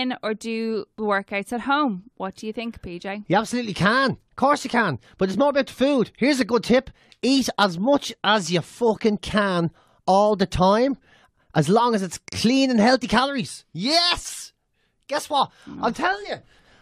or do workouts at home? What do you think, PJ? You absolutely can. Of course you can. But it's more about the food. Here's a good tip eat as much as you fucking can all the time, as long as it's clean and healthy calories. Yes! Guess what? I'm telling you.